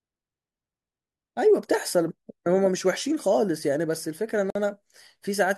ايوه بتحصل هما مش وحشين خالص يعني بس الفكره ان انا في ساعات